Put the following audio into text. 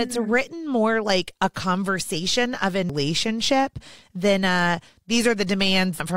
it's mm-hmm. written more like a conversation of relationship than uh, these are the demands for